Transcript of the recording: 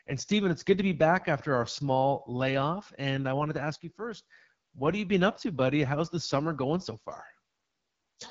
And Steven, it's good to be back after our small layoff. And I wanted to ask you first, what have you been up to, buddy? How's the summer going so far?